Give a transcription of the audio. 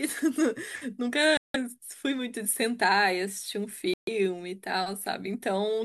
nunca fui muito de sentar e assistir um filme e tal, sabe? Então